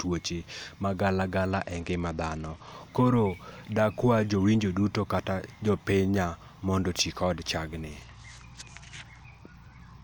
tuoche magalagala e ngima dhano. Koro dakwa jowinjo duto kata jopinya mondo oti kod chag ni.